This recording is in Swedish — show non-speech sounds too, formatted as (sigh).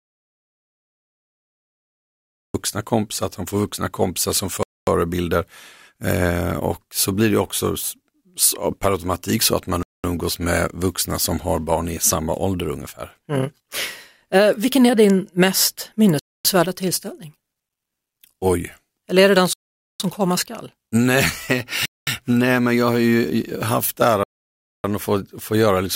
vuxna kompisar, att han får vuxna kompisar som förebilder. Eh, och så blir det också per automatik så att man umgås med vuxna som har barn i samma ålder ungefär. Mm. Eh, vilken är din mest minnesvärda tillställning? Oj. Eller är det den som komma skall? Nej, (laughs) nej, men jag har ju haft äran att få, få göra liksom